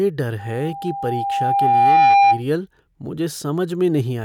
डर है कि परीक्षा के लिए मटीरियल मुझे समझ में नहीं